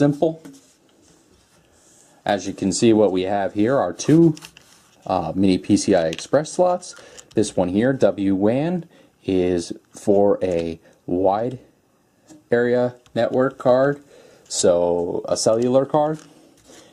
simple. As you can see what we have here are two uh, mini PCI Express slots. This one here, WAN is for a wide area network card, so a cellular card.